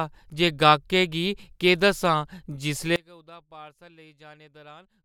जे गाह्कै गी केह् दस्सां जिसलै